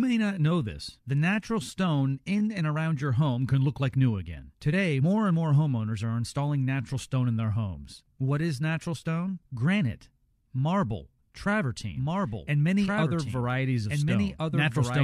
may not know this. The natural stone in and around your home can look like new again. Today, more and more homeowners are installing natural stone in their homes. What is natural stone? Granite, marble, travertine, and many other varieties of stone. Natural stone